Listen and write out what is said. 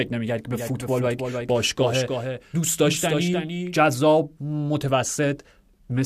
فکر نمیکرد که به فوتبال و یک باشگاه دوست داشتنی جذاب متوسط مثل